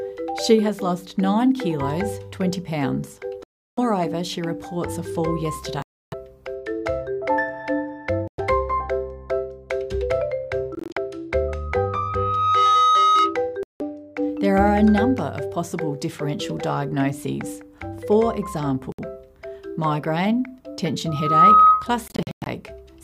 She has lost 9 kilos, 20 pounds. Moreover, she reports a fall yesterday. There are a number of possible differential diagnoses. For example, migraine, tension headache, cluster headache,